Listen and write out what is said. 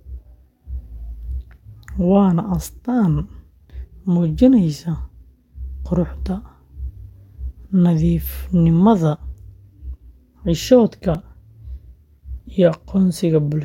waana astaan muujinaysa quruxda, nadiifnimada, xishoodka iyo aqoonsiga